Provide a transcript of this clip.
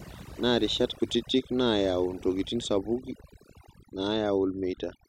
naa rishat kutitik naayau ntokiti sapuki naayau ilmeita.